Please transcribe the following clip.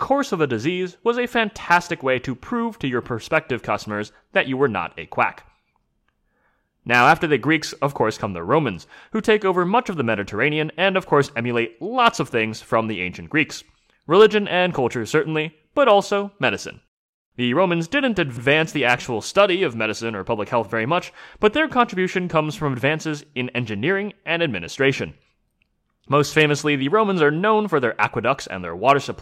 course of a disease was a fantastic way to prove to your prospective customers that you were not a quack. Now, after the Greeks, of course, come the Romans, who take over much of the Mediterranean and, of course, emulate lots of things from the ancient Greeks religion and culture, certainly, but also medicine. The Romans didn't advance the actual study of medicine or public health very much, but their contribution comes from advances in engineering and administration. Most famously, the Romans are known for their aqueducts and their water